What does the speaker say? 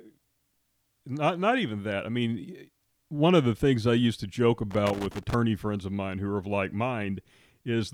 not not even that. I mean, one of the things I used to joke about with attorney friends of mine who are of like mind is